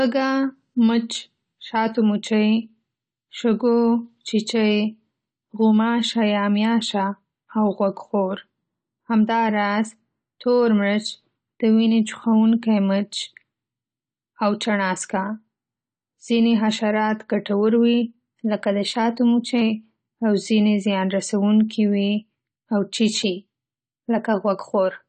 سپږ‌ه، مچ، شاتو‌مچۍ، شګو، چیچی، غوماشه یا میاشه، او غوږخور. همداراز، تور مرچ، د وینې چوښونکی مچ، او چڼاسکه. ځینې حشرات ګټور وي، لکه د شات‌و مچۍ؛ او ځینې زیان‌رسوونکي وي او چیچی لکه غوږخور.